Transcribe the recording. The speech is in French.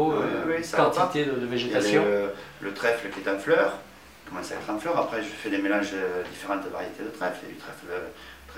une euh, quantité de, végétation. Il le, trèfle qui est en fleur, commence à être en fleur. Après, je fais des mélanges euh, différentes variétés de trèfle. Il y a du trèfle,